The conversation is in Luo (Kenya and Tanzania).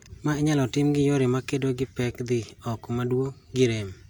Ma inyalo tim gi yore makedo gi pek dhi oko maduong', gi rem